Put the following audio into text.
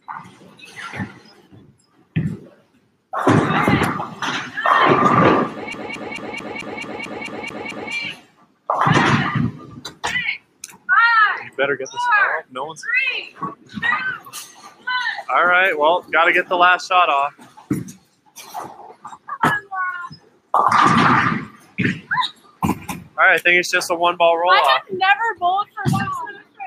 Got to get the last shot off. All right, I think it's just a one ball roll I've never bowled for one